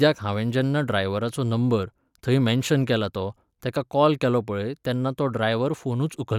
कित्याक हांवेन जेन्ना ड्रायवराचो नंबर, थंय मॅन्शन केला तो, तेका कॉल केलो पळय तेन्ना तो ड्रायवर फोनूच उखलना.